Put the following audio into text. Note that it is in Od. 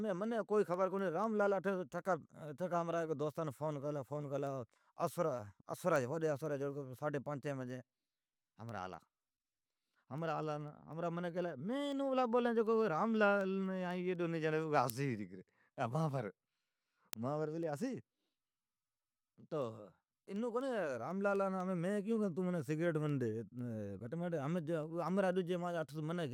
راملالی ٹکا کرلی ڈجی دوستان فون اسرا جی پانچی بجی ایی آلی۔ مین اوانس پلا بولین ائی ڈو جیڑین مان بر پلی ھسی۔ ھمین مین راملالان کیون کین مانجیلی سگریٹ گیتیا۔ پولیسیی منین ناکھلا جیلیم،